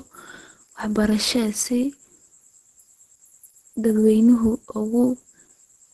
waxbarasho si ay dadweynaha ugu